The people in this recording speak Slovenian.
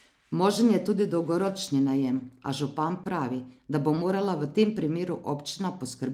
Možen je tudi dolgoročni najem, a župan pravi, da bo morala v tem primeru občina poskrbeti